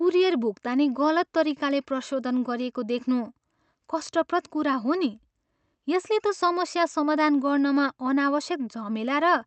courier भुक्तानी गलत तरिकाले प्रशोधन गरिएको देख्नु कष्टप्रद कुरा हो नि, यसले त समस्या समाधान गर्नमा अनावश्यक झमेला र